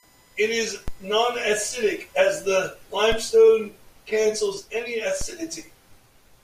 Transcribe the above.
It is non-acidic as the limestone cancels any acidity.